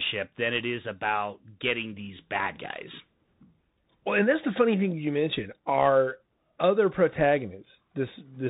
than it is about getting these bad guys. Well, and that's the funny thing you mentioned. Our other protagonist, this